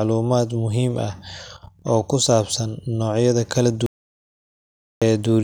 macluumaad muhiim ah oo ku saabsan noocyada kala ee